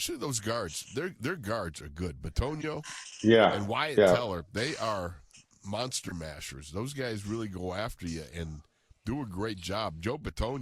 those guards. Their their guards are good. Bitonio, yeah, and Wyatt yeah. Teller. They are monster mashers. Those guys really go after you and do a great job. Joe Bitonio,